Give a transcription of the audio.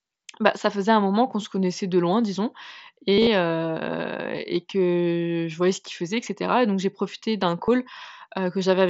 bah, ça faisait un moment qu'on se connaissait de loin, disons, et, et que je voyais ce qu'il faisait, etc. Et donc j'ai profité d'un call que j'avais